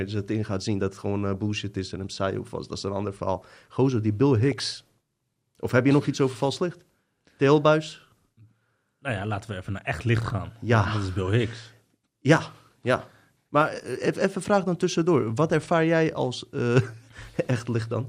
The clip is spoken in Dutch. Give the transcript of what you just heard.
ze het in gaat zien dat het gewoon bullshit is en een of vast Dat is een ander verhaal. Gozo, die Bill Hicks. Of heb je nog iets over vals licht? Teelbuis? Nou ja, laten we even naar echt licht gaan. Ja. Dat is Bill Hicks. Ja, ja. Maar eh, e-, even een vraag dan tussendoor. Wat ervaar jij als eh, echt licht dan?